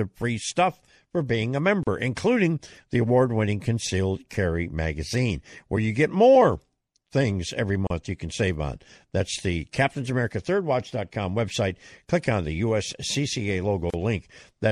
of free stuff for being a member, including the award winning concealed carry magazine, where you get more things every month you can save on. That's the Captain's America Third Watch.com website. Click on the USCCA logo link.